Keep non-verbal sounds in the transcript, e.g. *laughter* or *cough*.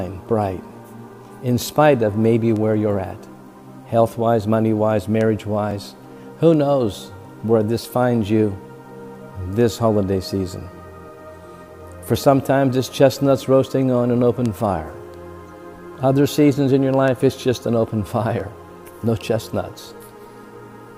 bright in spite of maybe where you're at health wise, money wise, marriage wise. Who knows where this finds you this holiday season? For sometimes it's chestnuts roasting on an open fire. Other seasons in your life, it's just an open *laughs* fire, no chestnuts.